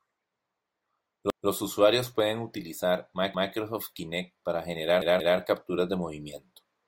Los usuarios pueden utilizar Microsoft Kinect para generar capturas de movimiento.